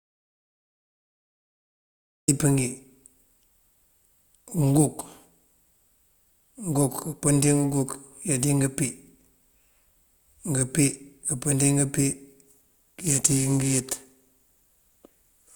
ngëlíp ngí: uguk. Uguk, upën ţí uguk uyá ţí ngëmpí. Ngëmpí, upën ţí ngëmpí uyá ţí ngëyët